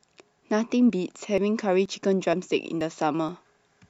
Nothing Beats having Curry Chicken Drumstick in The Summer